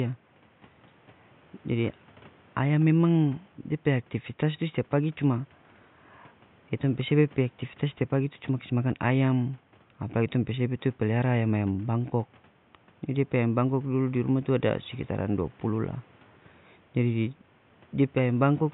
jadi ayam memang dia pe aktivitas tu setiap pagi cuma kitong pe sebe pe aktivitas tiap pagi tu cuma kas makan ayam apalagi tong pe sebe tu pelihara ayam-ayam bangkok itu dia pe ayam bangkok dulu di rumah tu ada sekitaran dua puluh la jadi dia pe ayam bangkok